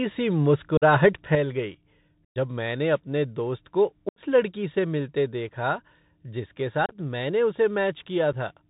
सी मुस्कराहट फैल गई जब मैंने अपने दोस्त को उस लड़की से मिलते देखा जिसके साथ मैंने उसे मैच किया था।